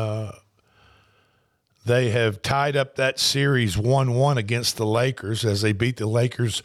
uh, they have tied up that series 1 1 against the Lakers as they beat the Lakers